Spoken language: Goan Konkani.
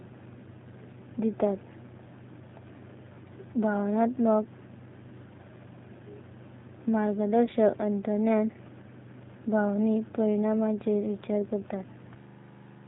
दिता। भावनात्मक मार्गदर्शन आंतरज्ञान भावना परिणामांचो विचार करत।